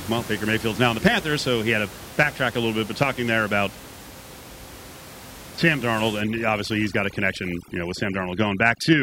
well, Baker Mayfield's now in the Panthers, so he had to backtrack a little bit, but talking there about Sam Darnold, and obviously he's got a connection, you know, with Sam Darnold going back